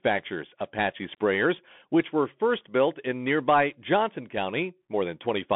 manufactures Apache sprayers, which were first built in nearby Johnson County more than 25